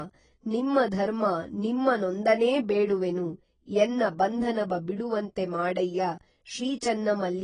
ನಿಮ್ಮ ಧರ್ಮ ನಿಮ್ಮನೊಂದನೇ ಬೇಡುವೆನು ಎನ್ನ ಬಂಧನವ ಬಿಡುವಂತೆ ಮಾಡಯ್ಯ ಶ್ರೀ